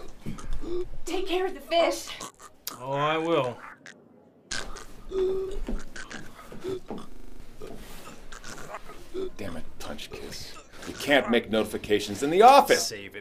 Take care of the fish. Oh, I will. Damn it, Punchkiss. You can't make notifications in the office. Save